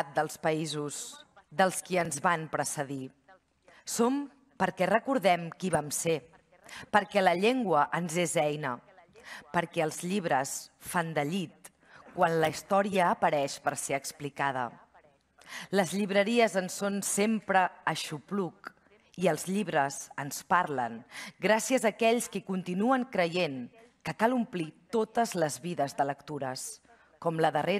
dels països dels qui ens van precedir. Som perquè recordem qui vam ser, perquè la llengua ens és eina, perquè els llibres fan de llit quan la història apareix per ser explicada. Les llibreries en són sempre aixopluc i els llibres ens parlen, gràcies a aquells que continuen creient que cal omplir totes les vides de lectures com la darrera